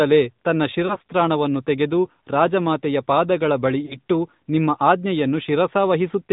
ಕೂಡಲೇ ತನ್ನ ಶಿರಸ್ತ್ರಾಣವನ್ನು ತೆಗೆದು ರಾಜಮಾತೆಯ ಪಾದಗಳ ಬಳಿ ಇಟ್ಟು ನಿಮ್ಮ ಆಜ್ಞೆಯನ್ನು ಶಿರಸಾವಹಿಸುತ್ತೇನೆ